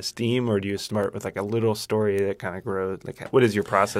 this theme, or do you start with like a little story that kind of grows? Like, what is your process?